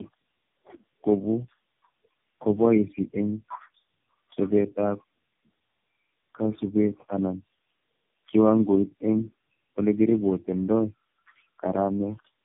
kobu koboisi eng chobetab kasubet anan kiwangoit eng olekirepotendoi karamet